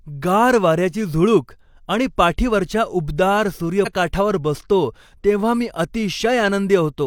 गार वाऱ्याची झुळूक आणि पाठीवरच्या उबदार सूर्यप्रकाशात काठावर बसतो तेव्हा मी अतिशय आनंदी होतो.